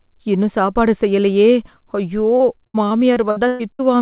இன்னும் சாப்பாடு செய்யலையே ஐயோ மாமியார் வந்தா திட்டுவாங்க.